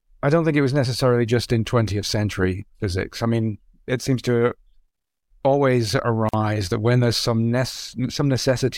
I don't think it was necessarily just in 20th century physics. I mean, it seems to always arise that when there's some ne- some necessity